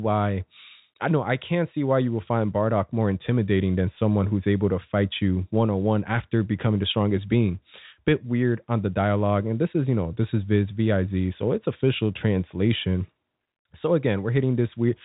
why I know I can't see why you will find Bardock more intimidating than someone who's able to fight you one on one after becoming the strongest being. Bit weird on the dialogue, and this is you know this is Viz V I Z, so it's official translation. So again, we're hitting this weird